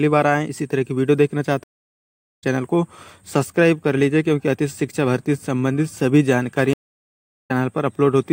बार आएँ इसी तरह की वीडियो देखना चाहते चैनल को सब्सक्राइब कर लीजिए क्योंकि अतिथि शिक्षा भर्ती से संबंधित सभी जानकारियाँ चैनल पर अपलोड होती